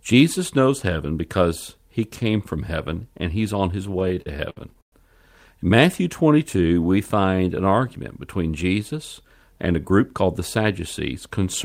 Jesus knows heaven because he came from heaven and he's on his way to heaven. In Matthew 22, we find an argument between Jesus and a group called the Sadducees concerning